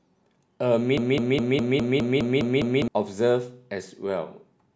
a minute's observed as well